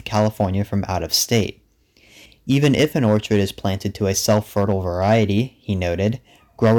California from out of state. Even if an orchard is planted to a self fertile variety, he noted, growers